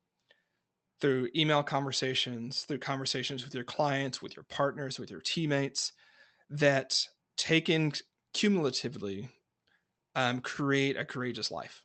through email conversations, through conversations with your clients, with your partners, with your teammates that taken cumulatively um, create a courageous life.